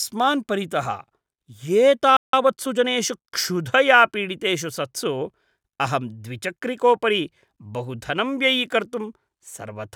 अस्मान् परितः एतावत्सु जनेषु क्षुधया पीडितेषु सत्सु अहं द्विचक्रिकोपरि बहु धनं व्ययीकर्तुं सर्वथा